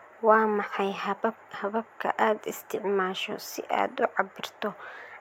Waa maxay hababka aad isticmaasho si aad u cabbirto